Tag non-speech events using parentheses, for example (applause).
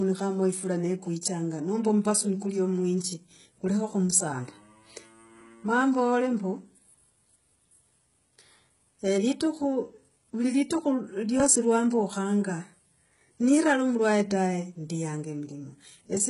yefunikhama efula ne kwichanga nomba omumbasu ni kuliho muhinji kulakhe khumusamba ma mbole ombu. (hesitation) litukhu, vuli litukhu lyasi lwambukhanga nirali mulwale tawe ndiyanga milimo. Esi